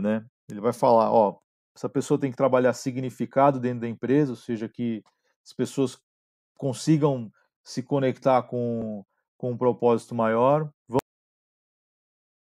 né? Ele vai falar, ó, essa pessoa tem que trabalhar significado dentro da empresa, ou seja, que as pessoas consigam se conectar com com um propósito maior, vão